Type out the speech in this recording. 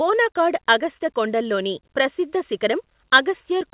బోనాకాడ్ అగస్త్య కొండల్లోని ప్రసిద్ధ శిఖరం అగస్త్యర్